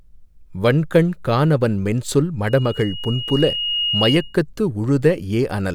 வன்கண் கானவன் மென்சொல் மடமகள் புன்புல மயக்கத்து உழுத ஏஅனல்